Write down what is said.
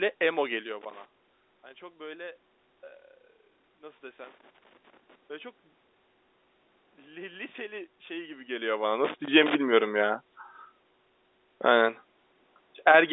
emo geliyor bana. Hani çok böyle e, nasıl desem böyle çok li- liseli şey gibi geliyor bana. Nasıl diyeceğimi bilmiyorum ya. Aynen. Ergen